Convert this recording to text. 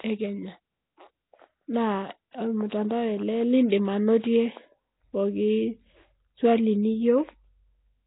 Kenya naa ormutandao ele leidim anotie pookin swali niyieu